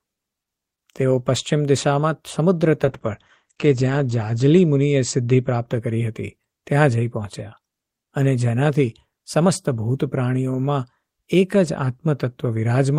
તેઓ પશ્ચિમ દિશામાં સમુદ્ર તટ પર કે જ્યાં જાજલી મુનિએ સિદ્ધિ પ્રાપ્ત કરી હતી ત્યાં જઈ પહોંચ્યા અને જેનાથી સમસ્ત ભૂત પ્રાણીઓમાં એક જ આત્મતત્વ વિરાજમાન